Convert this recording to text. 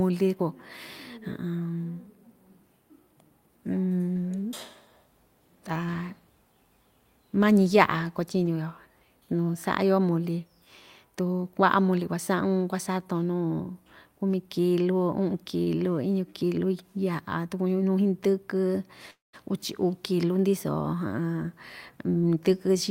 muli kuu ta mañi ya'a kuatyiñuyo nuu sa'a‑yo muli tu kua'a muli kuasa'un kuasaton nuu kumi kilu u'un kilu iñu kilu ya'a tukuñu nuu hndɨkɨ uchi uu kilu ndiso hndɨkɨ